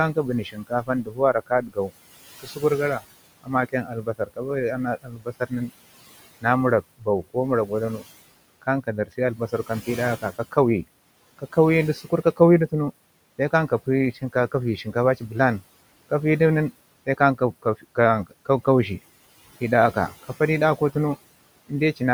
ka bəni shinkapa nin dəvo mi ka ɗiyau. Kə sukur gara a maken albasar nin na mərak bau ko mərak gwaɗanu kan ka darr tii albasar gu ka mpi ɗa aka kai kauyin sukur ka kawau yi du nin, sai kan ka pee ka viyi shinkapa a bəlan ka vəyi du nin sai k- k- ka kaushi i ɗa aka ka padu i ɗa aka, tunu inde ci na